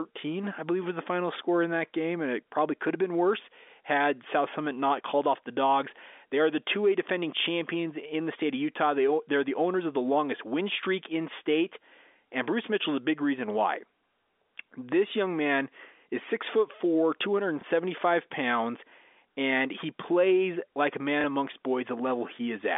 13 i believe was the final score in that game and it probably could have been worse had south summit not called off the dogs they are the 2a defending champions in the state of utah they, they're the owners of the longest win streak in state and bruce mitchell is a big reason why this young man is six foot four 275 pounds and he plays like a man amongst boys the level he is